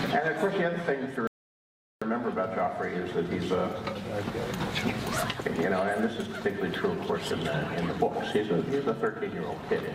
of course, the other thing to remember about Joffrey is that he's a, uh, you know, and this is particularly true, of course, in the, in the books. He's a, he's a 13-year-old kid.